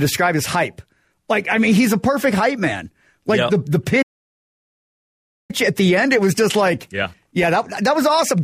describe his hype. Like, I mean, he's a perfect hype man. Like yep. the the pitch at the end, it was just like, yeah, yeah, that that was awesome.